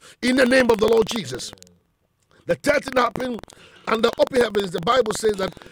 in the name of the Lord Jesus. The third thing happened under open heavens, the Bible says that,